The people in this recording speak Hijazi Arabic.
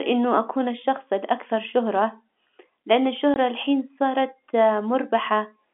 إنه أكون الشخص الأكثر شهرة، لإن الشهرة الحين صارت مربحة،